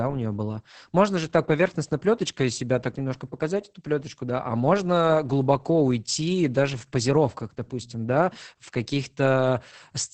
да, у нее была. Можно же так поверхностно плеточкой себя так немножко показать, эту плеточку, да, а можно глубоко уйти даже в позировках, допустим, да, в каких-то